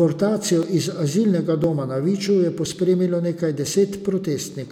Deportacijo iz azilnega doma na Viču je pospremilo nekaj deset protestnikov.